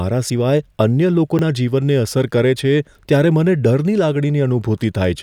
મારા સિવાય અન્ય લોકોના જીવનને અસર કરે છે ત્યારે મને ડરની લાગણીની અનુભૂતિ થાય છે.